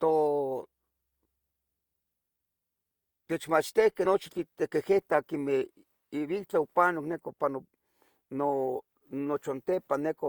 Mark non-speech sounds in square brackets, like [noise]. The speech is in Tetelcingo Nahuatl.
to [hesitation] techmachtihqueh nochi tli tiquihitah, quemeh ivitlah opanoc ipan no, nochontepan nepa